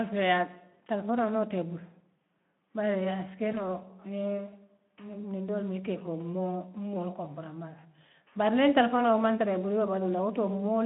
telefonoo niŋ woo tee i bulu bare assi kee noo yee ňiŋ dool miŋ kee fo m'man m'man wool kompurandre baa ke bar niŋ telefonoo man tara i bulu ibe baluula wotoo moo